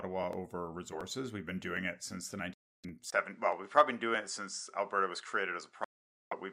Ottawa over resources. We've been doing it since the 1970s. well, we've probably been doing it since Alberta was created as a province, but we've